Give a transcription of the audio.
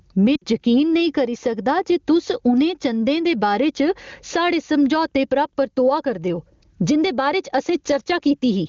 में जकीन नेईं करी सकदा जे तुस उ'नें चंदें दे बारे च साढ़े समझौते परा परतोआ करदे ओ जिं'दे बारे च असें चर्चा कीती ही।